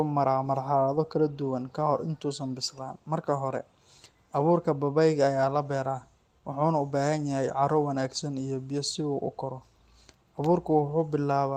maraa marxalado kala duwan ka hor inta uusan bislaan. Marka hore, abuurka babaayga ayaa la beeraa, wuxuuna u baahan yahay carro wanaagsan iyo biyo si uu u koro. Abuurku wuxuu bilaabaa